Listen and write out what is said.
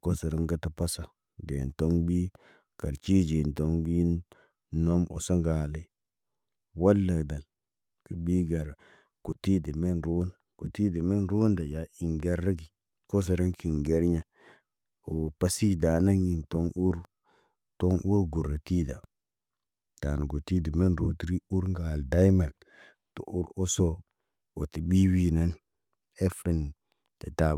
kəsərə gətə pasa, deen toŋg ɓi, kal ciɟiin toŋg ɓiin, nom oso ŋgaale. Walla dal, kuɓi gar, kuti de men roon, kuti de men roon nda ya iŋgere di, kosoraŋg kiŋg geriɲa. Wo pasida naŋg iŋg toŋg ur, toŋg uwo gur le tiza. Taan got ti dəgə men roon, təri ur ŋgaal dayman, tu ur oso, wo ti ɓi winan. Ef ren, tə taabo